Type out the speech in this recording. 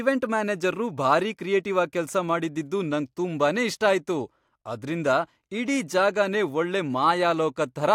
event ಮ್ಯಾನೇಜರ್ರು ಭಾರಿ creative ಆಗ್ ಕೆಲ್ಸ ಮಾಡಿದ್ದಿದ್ದು ನಂಗ್ ತುಂಬಾನೇ ಇಷ್ಟ ಆಯ್ತು, ಅದ್ರಿಂದ ಇಡೀ ಜಾಗನೇ ಒಳ್ಳೆ ಮಾಯಾಲೋಕದ್ ಥರ